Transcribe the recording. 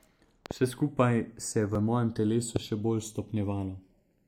Vse skupaj se je v mojem telesu še bolj stopnjevalo.